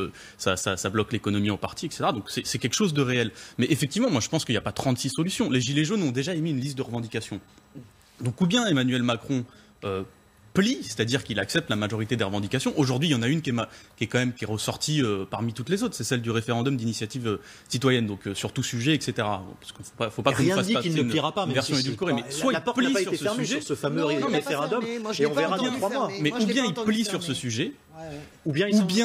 ça bloque l'économie mis en partie, etc. Donc c'est quelque chose de réel. Mais effectivement, moi je pense qu'il n'y a pas 36 solutions. Les Gilets jaunes ont déjà émis une liste de revendications. Donc ou bien Emmanuel Macron euh, plie, c'est-à-dire qu'il accepte la majorité des revendications. Aujourd'hui, il y en a une qui est, qui est quand même qui est ressortie euh, parmi toutes les autres, c'est celle du référendum d'initiative euh, citoyenne, donc sur tout sujet, etc. Parce qu'il faut pas, qu'on ne pliera pas, une, version Mais soit il plie sur ce sujet, ce fameux référendum, et on verra dans trois mois. Mais ou bien il plie sur ce sujet, ou bien